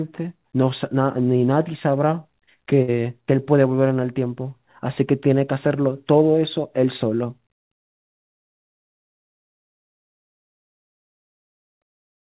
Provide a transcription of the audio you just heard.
siente, no, sa- na- ni nadie sabrá que, que él puede volver en el tiempo. Así que tiene que hacerlo todo eso él solo.